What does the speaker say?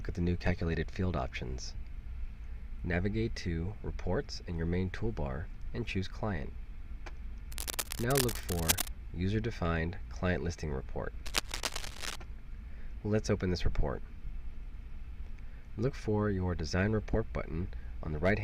at the new calculated field options. Navigate to Reports in your main toolbar and choose Client. Now look for User-Defined Client Listing Report. Let's open this report. Look for your Design Report button on the right-hand